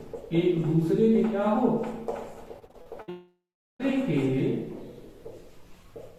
एक दूसरे के क्या हो के